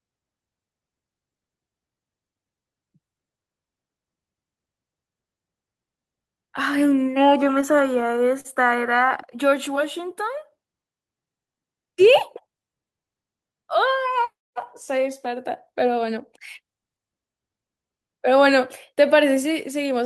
Ay, no, yo me sabía esta. Era George Washington. ¡Ah! Soy experta, pero bueno. Pero bueno, ¿te parece si seguimos